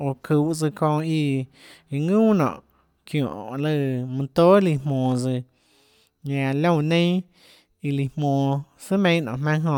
oå çuhå tsøã çounâ íã ðunà çiónhå lùã mønã tóà lùã jmonå tsøã ñanã liónã neinâ iã lùã jmonå sùà meinhâ nonê jmaønâ jonã